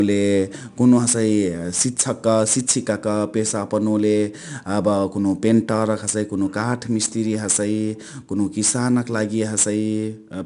। कुनुहु हसै शिक्षक शिक्षिकाक पेशा अपनोले । अब कुनुहु पेन्टरक हसइ, कुनुहु काठ मिस्तिरी हसइ । कुनुहु किसान क लागी हसइ